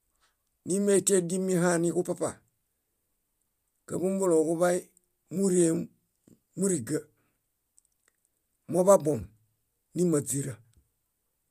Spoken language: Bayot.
ni míetiaedimi haan niġupapa, káḃombolõ kuḃay múreum múriga: moḃabom nímaźira.